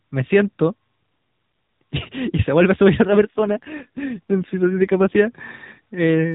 Me siento y se vuelve a subir otra persona en situación de discapacidad. Eh,